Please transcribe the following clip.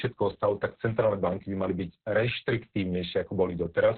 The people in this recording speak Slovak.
všetko ostalo, tak centrálne banky by mali byť reštriktívnejšie, ako boli doteraz,